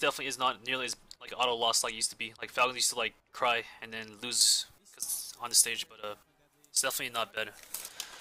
definitely is not nearly as like auto loss like used to be. Like Falcons used to like cry and then lose because on the stage, but uh, it's definitely not bad.